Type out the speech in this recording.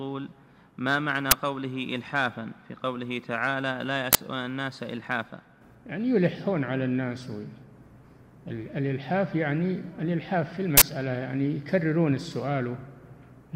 يقول ما معنى قوله إلحافا في قوله تعالى لا يسأل الناس إلحافا يعني يلحون على الناس الإلحاف يعني الإلحاف في المسألة يعني يكررون السؤال